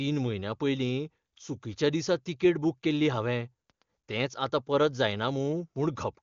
तीन म्हयन्यां पयलीं चुकिच्या दिसा तिकेट बूक केल्ली हावें, तेंच आतां परत जायना मूं म्हूण